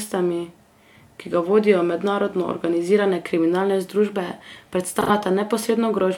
vrstami, ki ga vodijo mednarodno organizirane kriminalne združbe, predstavljata neposredno grožnjo